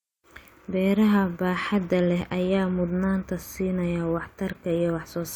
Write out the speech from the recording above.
Beeraha baaxadda leh ayaa mudnaanta siinaya waxtarka iyo wax soo